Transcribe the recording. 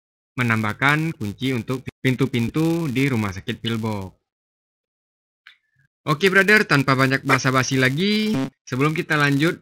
menambahkan kunci untuk pintu-pintu di rumah sakit pillbox Oke brother, tanpa banyak basa-basi lagi, sebelum kita lanjut